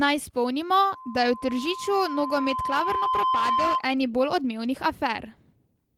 Naj spomnimo, da je v Tržiču nogomet klavrno propadel v eni bolj odmevnih afer.